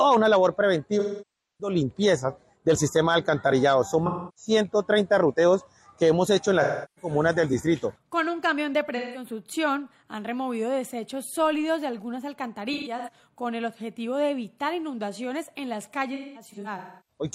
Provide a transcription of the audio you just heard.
toda una labor preventiva, limpiezas del sistema de alcantarillado. Son 130 ruteos que hemos hecho en las comunas del distrito. Con un camión de presión-succión han removido desechos sólidos de algunas alcantarillas con el objetivo de evitar inundaciones en las calles de la ciudad. Hoy